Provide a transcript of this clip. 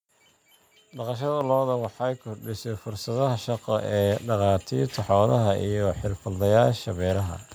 Dhaqashada lo'da lo'da waxay kordhisay fursadaha shaqo ee dhakhaatiirta xoolaha iyo xirfadlayaasha beeraha.